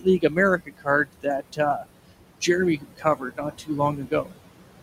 League America card that uh, Jeremy covered not too long ago.